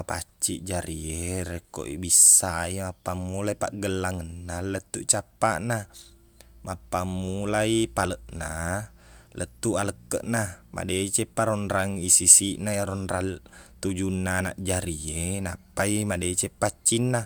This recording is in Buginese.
namappaccing jari e rekko ibissai mappammula paqgellanganna lettuq cappana mappammulai paleqna lettuq alekkeqna madeceng paro nrang isisiqna iyaro onrang tujunnanaq jari e nappai madeceng paccingna